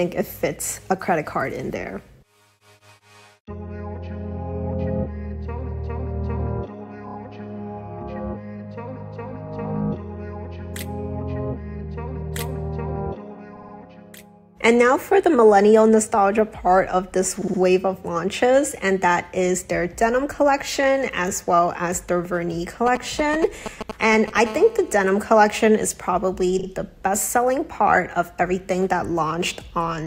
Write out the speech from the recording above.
think it fits a credit card in there. And now for the millennial nostalgia part of this wave of launches, and that is their denim collection as well as their Vernis collection. And I think the denim collection is probably the best selling part of everything that launched on